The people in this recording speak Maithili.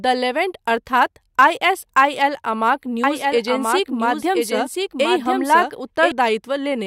द लेवेंट अर्थात आईएसआईएल अमाक न्यूज एजेंसीक माध्यमसँ एहि हमलाक उत्तरदायित्व लेने